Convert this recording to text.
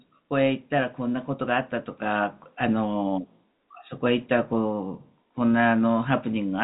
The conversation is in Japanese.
こへ行ったらこんなことがあったとかあのそこへ行ったらこうこんなあのハプニングが